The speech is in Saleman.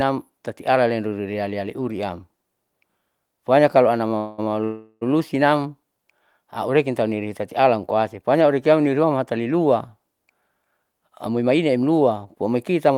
tati alaleruiruilialeuriam pohanya kalo anamamalusinam aurekintaune tati alankoasi, pohanya aurekiam niruam matalilua amoi maineemlua pomaikitam